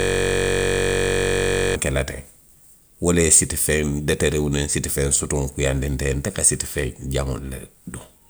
ke la teŋ. Wo le ye sitifeŋ deteriŋo ubiyeŋ sitifeŋ sutuŋo kuyaandi nňe. Nte ka sitifeŋ jaŋolu le duŋ.